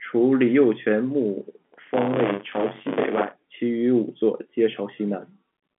除李佑铨墓方位朝西北外，其余五座皆朝西南。